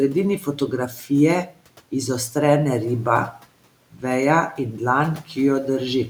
sredini fotografije izostrene riba, veja in dlan, ki jo drži.